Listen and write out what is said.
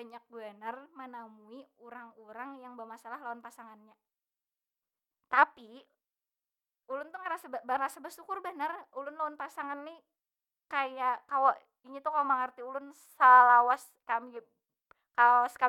banyak banar manamui urang- urang yang bamasalah lawan pasangannya. Tapi ulun tu marasa basukur banar ulun lawan pasangan nih kaya kawa, inya tu kawa mangarti ulun salawas kami, salawas